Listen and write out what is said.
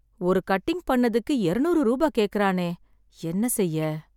ஒரு கட்டிங் பண்ணதுக்கு எரநூறு ரூபா கேக்குறானே, என்ன செய்ய.